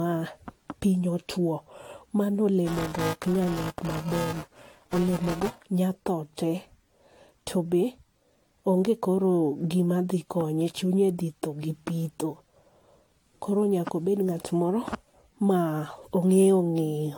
ma piny otwo mano olemo go ok nyal nyak ma ber. Olemo go nya tho te to be onge koro gi ma dhi konye ,chunye dhi thoo gi pitho. Koro nyaka obed ng'at moro ma ong'eyo